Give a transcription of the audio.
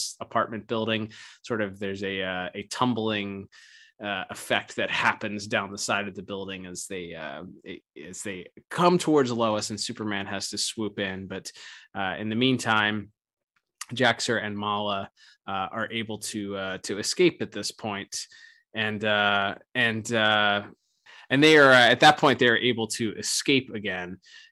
apartment building sort of there's a uh, a tumbling uh, effect that happens down the side of the building as they uh, as they come towards Lois and Superman has to swoop in but uh, in the meantime Jax-Ur and Mala uh, are able to to escape at this point and and and they are at that point they're able to escape again